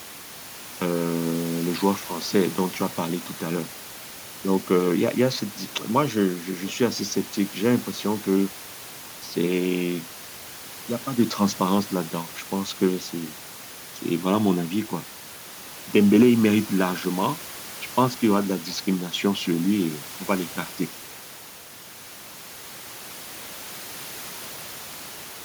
euh, le joueur français dont tu as parlé tout à l'heure. Donc, euh, il y a, il y a cette... di- moi, je, je, je suis assez sceptique. J'ai l'impression que c'est... Il n'y a pas de transparence là-dedans. Je pense que c'est C'est voilà mon avis, quoi. Dembélé, il mérite largement. Je pense qu'il y aura de la discrimination sur lui et on va l'écarter.